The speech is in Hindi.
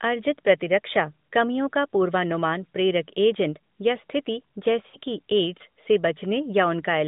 अर्जित प्रतिरक्षा, कमियों का पूर्वानुमान प्रेरक एजेंट या स्थिति जैसे कि एड्स से बचने या उनका